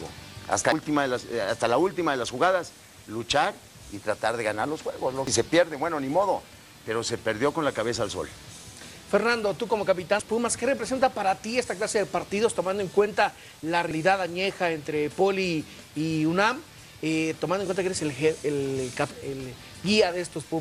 Hasta, última eh, hasta la última de las jugadas, luchar y tratar de ganar los juegos, Si se pierde, bueno, ni modo, pero se perdió con la cabeza al sol. Fernando, tú como capitán los Pumas, ¿qué representa para ti esta clase de partidos tomando en cuenta la rivalidad añeja entre Poli y UNAM? Eh, tomando en cuenta que eres el, capitán, el guía de estos